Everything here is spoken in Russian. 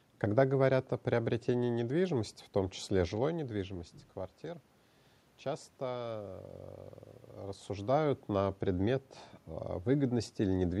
Когда говорят о приобретении недвижимости, в том числе жилой недвижимости, квартир – часто э, рассуждают на предмет э, выгодности или